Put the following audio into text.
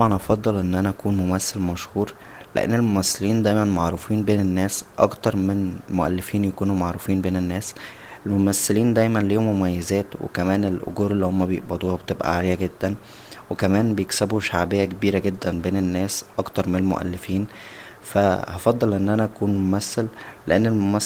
طبعا هفضل ان انا اكون ممثل مشهور لان الممثلين دايما معروفين بين الناس اكتر من المؤلفين يكونو معروفين بين الناس الممثلين دايما ليهم مميزات وكمان الاجور اللى هم بيقبضوها بتبقى عاليه جدا و كمان بيكسبو شعبيه كبيره جدا بين الناس اكتر من المؤلفين فا هفضل ان انا اكون ممثل لان الممثل